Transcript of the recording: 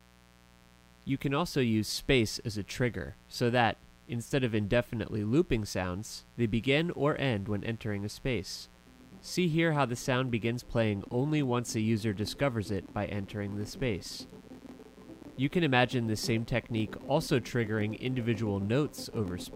You can also use space as a trigger, so that, instead of indefinitely looping sounds, they begin or end when entering a space. See here how the sound begins playing only once a user discovers it by entering the space. You can imagine the same technique also triggering individual notes over